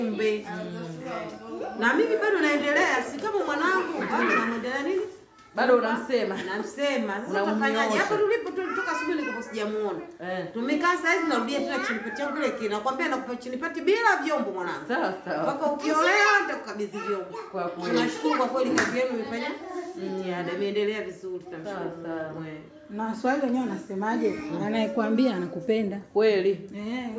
Hayumbe. Mm. Na mimi bado naendelea si kama mwana bado unamsema namsema sasa utafanyaje hapo tulipo tulitoka asubuhi nilikuwa sijamuona eh. tumekaa saa hizi narudia tena chinipati yangu ile kile nakwambia nakupa chinipati bila vyombo mwanangu sawa sawa mpaka ukiolewa nitakukabidhi vyombo kwa kweli tunashukuru kwa kweli kazi yenu imefanya Ni ada imeendelea vizuri tunamshukuru sawa sawa na waswahili wenyewe wanasemaje? Mm. Anayekwambia anakupenda kweli. Eh,